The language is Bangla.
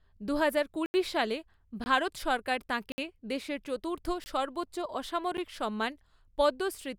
দু হাজার কুড়ি সালে ভারত সরকার তাঁকে দেশের চতুর্থ সর্বোচ্চ অসামরিক সম্মান পদ্মশ্রীতে